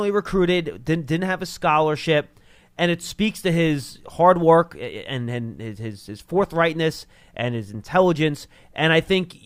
really recruited, didn't, didn't have a scholarship and it speaks to his hard work and, and his, his, his forthrightness and his intelligence. And I think